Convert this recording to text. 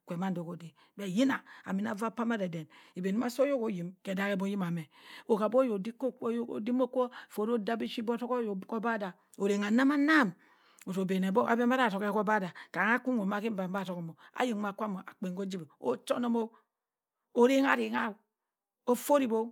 mando ko oda but yinna aminafa madadun ida sa oyok oyim ke odaak be oyim me kam bi odin kwa oyok oki fot odo id oko atzuka ayok ku obadha orrung anam anam otzu ben bo atzuke ku obadha kam wha kim danng bu ka atzum-o ayi nwa kwaan akpen ko ojiwi ochi onnom-o ora arannga ovo orip-o